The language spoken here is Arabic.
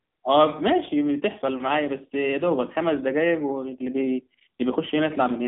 اه ماشي بتحصل معايا بس يا دوبك خمس دقايق واللي بي... اللي بيخش هنا يطلع من